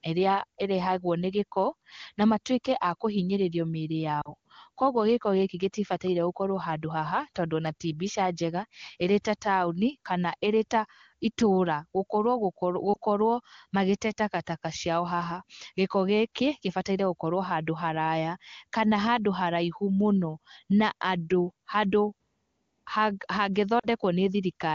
ĩrĩa ĩrehagwo nĩ gĩko na matuĩke a kũhinyĩrĩrio nĩ mĩĩrĩ yao, koguo gĩko gĩkĩ gĩtibataire gũkorwo handũ haha tondũ ona ti mbica njega ĩrĩ ta taũni kana ĩrĩ ta itũũra gũkorwo magĩte takataka ciao haha, gĩko gĩkĩ gĩbatarĩte gũkorwo handũ haraya kana handũ haraihu mũno na andũ handũ hangĩthondekwo nĩ thirikari